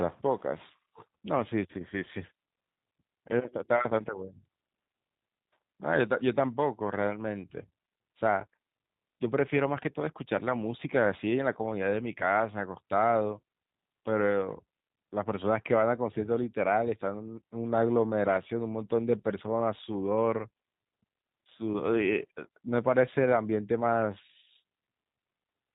las pocas. No, sí, sí, sí, sí. Eh, Está, está bastante bueno. Ah, yo, ta- yo tampoco, realmente. O sea, yo prefiero más que todo escuchar la música así en la comodidad de mi casa, acostado, pero las personas que van a conciertos literal están en una aglomeración, un montón de personas, sudor, sudor, eh, me parece el ambiente más,